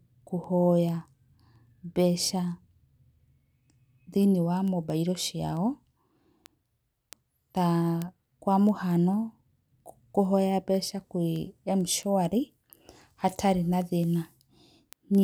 kũhoya mbeca thĩinĩ wa mobairo ciao na kwa mũhano kũhoya mbeca kwĩ Mshwari hatarĩ na thĩna,